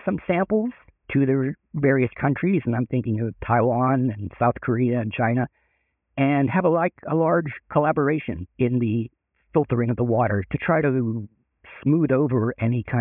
some samples to their various countries, and I'm thinking of Taiwan and South Korea and China, and have a like a large collaboration in the filtering of the water to try to smooth over any kind